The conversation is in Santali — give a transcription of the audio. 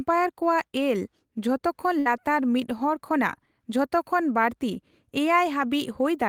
ᱟᱢᱯᱟᱭᱟᱨ ᱠᱚᱣᱟᱜ ᱮᱞ ᱡᱷᱚᱛᱚᱠᱷᱚᱱ ᱞᱟᱛᱟᱨ ᱢᱤᱫ ᱦᱚᱲ ᱠᱷᱚᱱᱟᱜ ᱡᱷᱚᱛᱚᱠᱷᱚᱱ ᱵᱟᱹᱲᱛᱤ ᱮᱭᱟᱭ ᱦᱟᱨᱤᱡ ᱦᱳᱭ